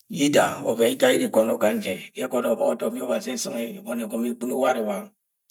Yida, ọvẹn yida iri igono gangẹ yẹ ẹgọnọ ọbọk ọdọm yẹ Ọbazi ẹz̵ingẹ ẹbọni ẹgọmọ egb̵ino warẹ wa